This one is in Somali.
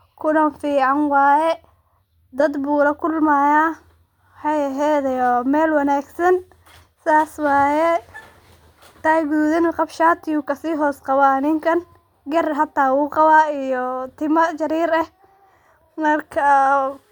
kulan fican waye dad buu lakulmaya waxey ehedhe waa meel wanagsan sas waye. tie gadhudan iyo shaati uu kasi hos qawa ninkan gaar hata uu qawa iyo timo jarer ah marka